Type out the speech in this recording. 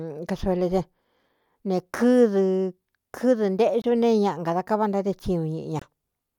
kasoelé ne kɨdɨ kɨdɨ nteꞌxu ne é ñaꞌnga da kává ntádé chiñu ñiꞌi ña